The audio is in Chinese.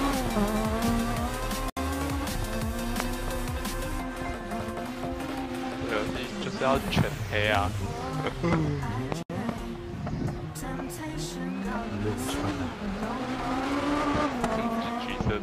是要全黑啊！举手